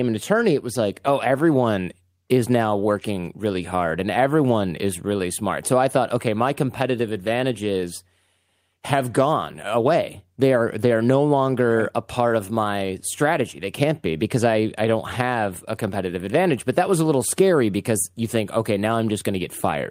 an attorney it was like oh everyone is now working really hard and everyone is really smart. So I thought, okay, my competitive advantages have gone away. They are they are no longer a part of my strategy. They can't be because I, I don't have a competitive advantage. But that was a little scary because you think, okay, now I'm just gonna get fired.